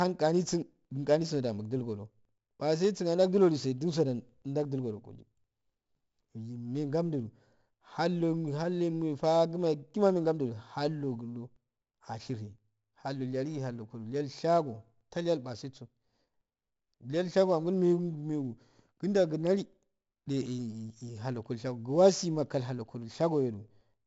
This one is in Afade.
ganisun ganisin da modilgo jo base sunja jandi ligoso jin so ja doldilgo jogo jik yin me gamjuju hallomyo hall my fagma yakkima imme gamju hallo gunju ashere halloyaliholo shago tal yai baseso imal shoigo agul megu megu gnja gnnali je hallongoshago gwasima kal hallongoshago gwasima kal hallongo shagoyo ju